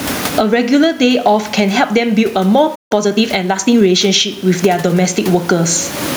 a regular day off can help them build a more positive and lasting relationship with their domestic workers